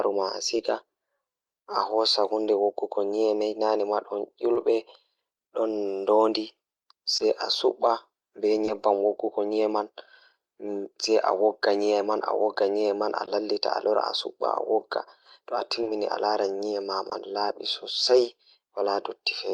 ngam sabu, miɗo waawi njiddude paste walla tooth paste. Njidi pastin e toothbrush ngal, hokkondir ñaawoore ngal ko joom. Waawataa njiddaade ndaarayde, njillataa daɗɗi sabu ñaawoore ngal heɓa njiddaade. Miɗo waawaa njiddaade be nder hawrde ngal ko njillataa moƴƴaare. Njiddere, hokka toothpaste he hawrde ngal sabu njiddaade baɗi